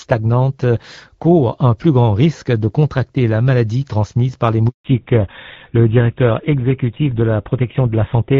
stagnante, courent un plus grand risque de contracter la maladie transmise par les moustiques. Le directeur exécutif de la protection de la santé,